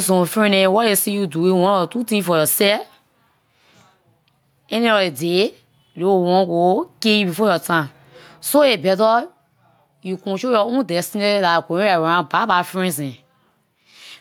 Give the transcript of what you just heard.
some friend dem where they seeing doing one or two thing for yor seh; ending of the day, they will want go kill you before yor time. So a better you control yor own destiny, dah going around bad bad friends dem.